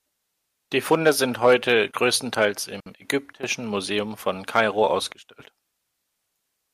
Die Funde sind heute größtenteils im Ägyptischen Museum von Kairo ausgestellt.